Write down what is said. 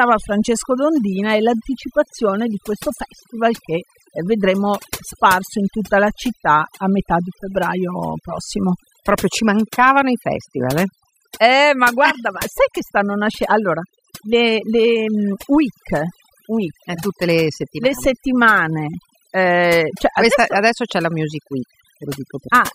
Francesco Dondina, è l'anticipazione di questo festival che eh, vedremo sparso in tutta la città a metà di febbraio prossimo. Proprio ci mancavano i festival, eh? eh ma guarda, ma sai che stanno nascendo... Allora, le, le um, week, Week. Eh, tutte le settimane. Le settimane. Sì. Eh, cioè Questa, adesso... adesso... c'è la Music Week, te lo dico. Perché... Ah,